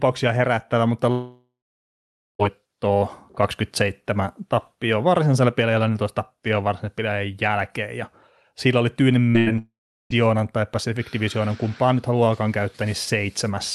lupauksia herättävä, mutta voittoa voittoa, 27 tappio varsinaisella pelillä, 14 tappio varsinaisella pelejä jälkeen. Ja sillä oli Tyynemeren divisioonan tai Pacific divisioonan kumpaan nyt haluaakaan käyttää, niin seitsemäs